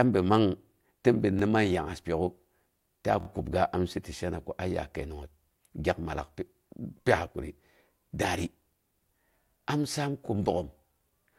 binna tɨn binna man yangngas pyok'u ta kub ga amsɨ ti shena ko aiya kəinangngoot ayak mallaaak pi hakuri, daari am saam ko bogghom